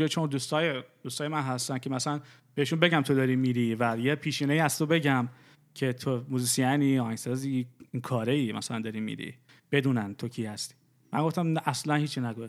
چون دوستای دوستای من هستن که مثلا بهشون بگم تو داری میری و یه پیشینه از تو بگم که تو موزیسیانی آهنگسازی این کاره ای مثلا داری میری بدونن تو کی هستی من گفتم اصلا هیچی نگو